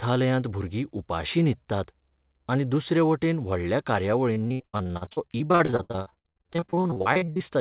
अनाथालयांत भुरगीं उपाशी न्हिदतात, आनी दुसरे वटेन व्हडल्या कार्यावळींनी अन्नाचो इबाड जाता, तें पळोवन वायट दिसता